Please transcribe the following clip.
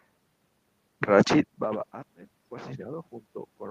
Rachid Baba Ahmed fue asesinado junto con